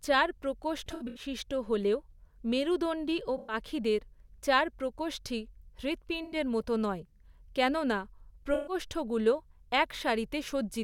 চার প্রকোষ্ঠবিশিষ্ট হলেও মেরুদন্ডী ও পাখিদের চার প্রকোষ্ঠী হৃৎপিণ্ডের মতো নয়; কেননা প্রকোষ্ঠগুলো এক সারিতে সজ্জিত।